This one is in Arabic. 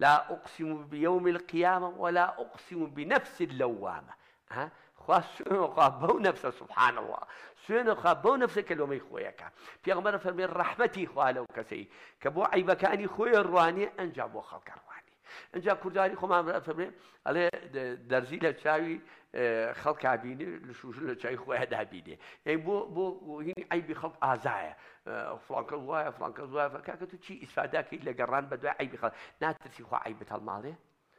لا أقسم بيوم القيامة ولا أقسم بنفس اللوامة ها آه، خوا سوێن خوا بەو نەفسە سبحان الله سوێنە خوا بەو نەفسە کەلۆمەی خۆیەکە پێغمەرە فەرمێ ڕەحمەتی خوا لەو کەسەی کە بۆ عیبەکانی خۆی ڕوانێ ئەنج بۆ خەڵکە ڕوانی انجا کورداری خۆمان فەرمێ ئەلێ دەرزی لە چاوی اه، خەڵکبینێ لە شوژ لە چای خۆیان دابینێ یعنی بۆ بو هینی ئایبی خەڵک ئازایە اه، فلانکە وایە فلانکە وایە کاکە تو چی ئیسفاداکەیت لە گەڕان بە دوای عیبی خەڵ ناترسی خوا عیب بەتەڵ